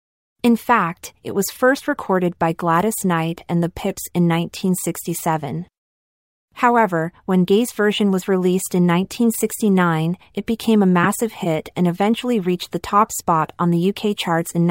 In fact, it was first recorded by Gladys Knight and the Pips in 1967. However, when Gaye's version was released in 1969, it became a massive hit and eventually reached the top spot on the UK charts in